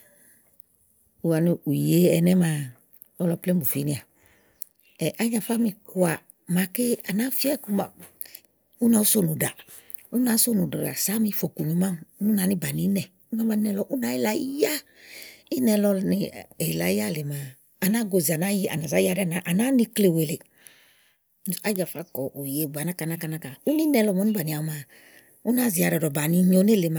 Ani ùye ɛnɛ́ maa, ówó lɔ plém bùfínɛà. Ajafa mì kɔà màa ké à nàá fía ɔku màa ú nòó sò nùɖà, u naa sò nùɖà sò ámi fò kùnyo mám ún ú má nì bàní ínɛ̀ ú nàá bàni ínɛ lɔ ú nàá yilayá, ínɛ lɔ nèyìlayá lèe maa à nàáa go zè ànàáa ya, à nà zá ya ɖɛ́ɛ ò nàá nu ikle wèe lèe ajafa kɔ̀ɔ ùye gbàa n ákaná ka úni ínɛ lɔ màa úni bàni awu maa, ú náa zì a. ɖɔ̀ɖɔ̀ nyo nélèe